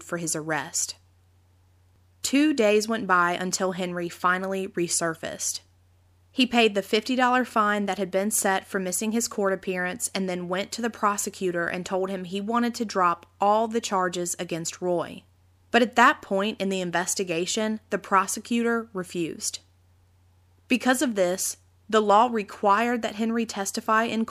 for his arrest. Two days went by until Henry finally resurfaced. He paid the $50 fine that had been set for missing his court appearance and then went to the prosecutor and told him he wanted to drop all the charges against Roy. But at that point in the investigation, the prosecutor refused. Because of this, the law required that Henry testify in